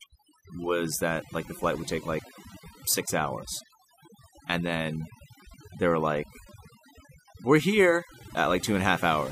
was that like the flight would take like six hours, and then they're like, we're here at like two and a half hours.